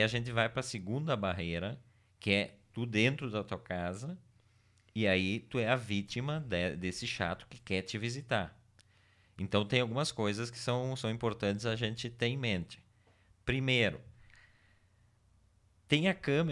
a gente vai para a segunda barreira, que é tu dentro da tua casa e aí tu é a vítima de, desse chato que quer te visitar. Então tem algumas coisas que são, são importantes a gente ter em mente. Primeiro, tenha câmeras